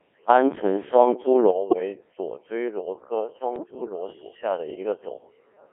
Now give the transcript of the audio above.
鹌鹑双珠螺为左锥螺科双珠螺属下的一个种。